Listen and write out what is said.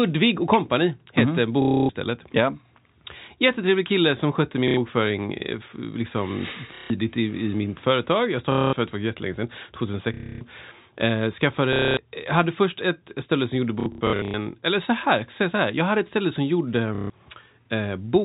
Ludvig och kompani hette mm. bokföringsstället. Yeah. Jättetrevlig kille som skötte min bokföring eh, liksom, tidigt i, i mitt företag. Jag startade företag jättelänge sedan, 2016. Eh, skaffade, eh, hade först ett ställe som gjorde bokföringen, eller så här, så här, jag hade ett ställe som gjorde Eh,